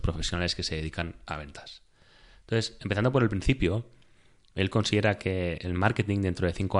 profesionales que se dedican a ventas. Entonces, empezando por el principio, él considera que el marketing dentro de cinco